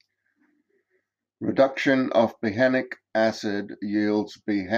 Reduction of behenic acid yields